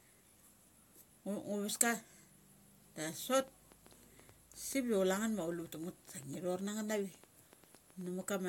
Ngu ves ka da sot, sip du chule rigeth ma auluvek tam ngeth ngi thor na ngeth nave na makama